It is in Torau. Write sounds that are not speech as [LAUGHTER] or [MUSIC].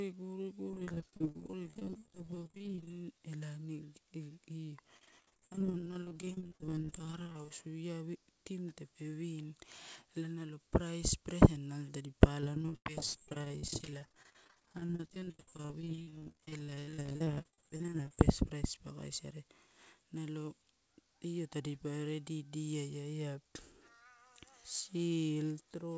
gore ela taupa win ela [UNINTELLIGIBLE] anua nalo game panpa arausu ia team tape win ela nalo price present nalo tadipa alo. Anua pes price, ela anua tioni taupe win ela, ela ena pes price pa kaisia are nalo io tadipa redidia ia eia sil,